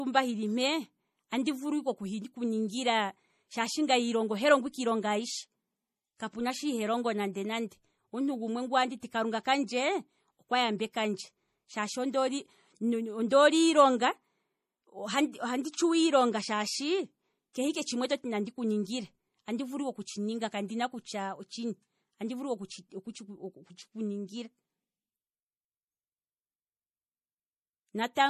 hili mpeya, andi vulu ike oku hiku ningila shaashi ngaye iilonga ohandi longo ike iilonga ayishe, kapuna sho ihandi longo nande nande, omuntu gumwe ngu anditi kalunga kandje okwa yambekandje, shaashi ondoole iilonga, ohandi tshuwa iilonga shaashi keshe ike shono toti nandiku ningile andi vulu ike okutshi ninga kandina kutya otshini, kandina kutya otshini, andi vulu ike okutshi ku ningila,